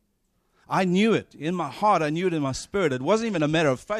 I knew it in my heart, I knew it in my spirit. It wasn't even a matter of faith,